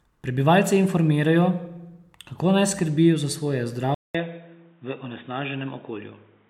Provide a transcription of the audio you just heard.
Prebivalce informirajo, kako naj skrbijo za svoje zdravje v onesnaženem okolju.